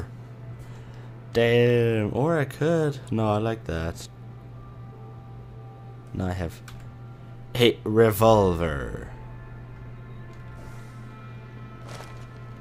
Damn. Or I could. No, I like that. Now I have a revolver.